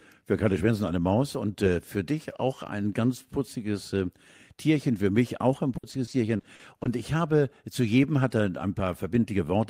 Für Kalle Schwensen eine Maus und äh, für dich auch ein ganz putziges äh, Tierchen, für mich auch ein putziges Tierchen. Und ich habe, zu jedem hat er ein paar verbindliche Worte,